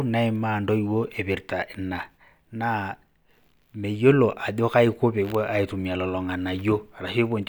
neinmaa intoiuo ipirta ina naa meyiolo ajo kaiko peyie epuo aitumia lelo ng'anayio ashu epuo ninche